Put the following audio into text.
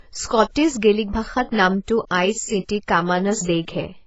Scottish Gaelic ভাষাত নামটো আইচ শ্বিন্টি কামানাছ-ডেইঘে।